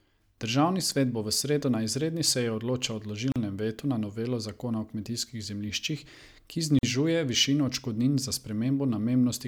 Državni svet bo v sredo na izredni seji odločal o odložilnem vetu na novelo zakona o kmetijskih zemljiščih, ki znižuje višino odškodnin za spremembo namembnosti